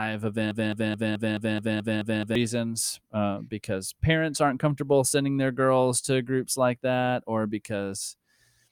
live events reasons uh, because parents aren't comfortable sending their girls to groups like that or because.